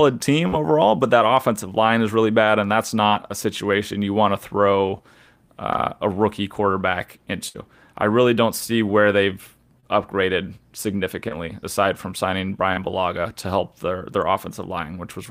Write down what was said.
team overall, but that offensive line is really bad, and that's not a situation you want to throw uh, a rookie quarterback into. I really don't see where they've upgraded significantly aside from signing Bryan Bulaga to help their their offensive line, which was